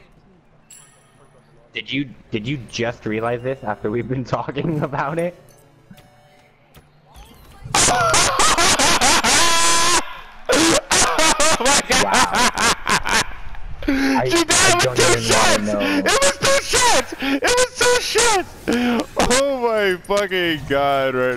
Did you did you just realize this after we've been talking about it? oh my god! Wow. I, Dude, that I was two shots! It was two shots! It was two shots! Oh my fucking god right